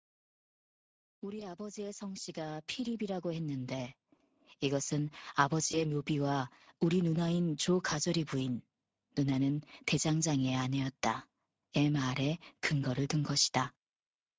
우리 아버지의 성씨가 필립이라고 했는데 이것은 아버지의 묘비와 우리 누나인 조가조리 부인, 누나는 대장장이의 아내였다. MR에 근거를 둔 것이다.